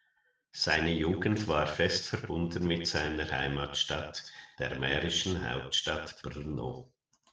Seine Jugend war fest verbunden mit seiner Heimatstadt, der mährischen Hauptstadt Brno.